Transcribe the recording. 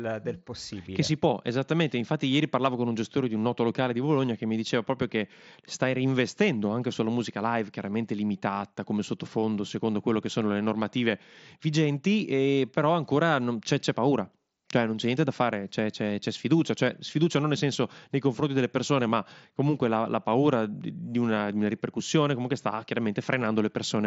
del, possibile. Che si può, esattamente. Infatti ieri parlavo con un gestore di un noto locale di Bologna che mi diceva proprio che stai reinvestendo anche sulla musica live, chiaramente limitata come sottofondo secondo quello che sono le normative vigenti, però ancora non, c'è, c'è paura cioè non c'è niente da fare, c'è, c'è, c'è sfiducia, cioè, sfiducia non nel senso nei confronti delle persone, ma comunque la, la paura di una, di una, ripercussione comunque sta chiaramente frenando le persone